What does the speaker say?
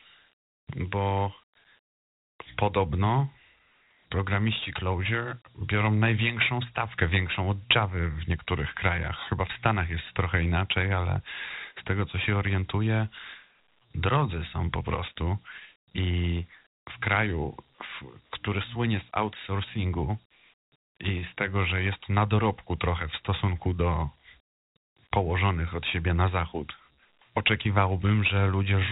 bo podobno programiści Clojure biorą największą stawkę, większą od Java w niektórych krajach. Chyba w Stanach jest trochę inaczej, ale z tego co się orientuję, drodzy są po prostu i w kraju, w, który słynie z outsourcingu, i z tego, że jest na dorobku trochę w stosunku do położonych od siebie na zachód oczekiwałbym, że ludzie